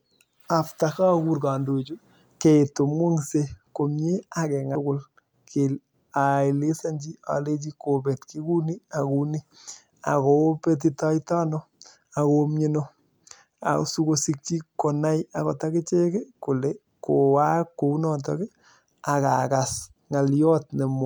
after ko kagur kandoichu ketononse komie ak kengalal tugul aelesanji kole kobekyi kuni ak kuni ago kobetitoito ano ago koomiano. Asikosikyi konai ogot akichek kole kowaak kounotok ak agas ngoliot nemwoe